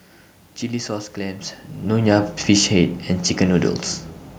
Chilli Sauce Clams Nonya Fish Head and Chicken Noodles